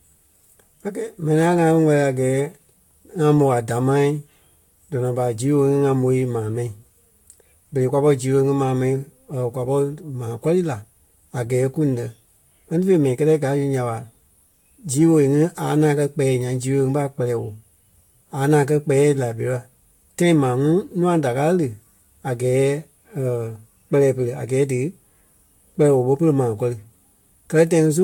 Ok. M̀ɛnii ŋai ŋá kɛ́ wɛ́li a gɛɛ ŋa mó a damaa dɔnɔ ɓa zii woo ŋí ŋa môi maa mɛni. Berei kwa pɔri zii woo ŋí maa mɛni kwa pɔri maa kɔri la a gɛɛ kú nɛ́. Kpɛ́ni fêi mɛni kɛ́tɛ gaa zu nya ɓa zii woo ŋí a ŋaŋ kɛ́ kpɛɛ nyaŋ zii woo ɓa kpɛlɛɛ woo. A ŋaŋ kɛ́ kpɛɛ Liberia. Tãi maa ŋuŋ nûa da káa lí a gɛɛ kpɛlɛɛ pere a gɛɛ dí kpɛlɛɛ woo ɓó pere maa kɔ́ri kɛ́lɛ tãi ŋí su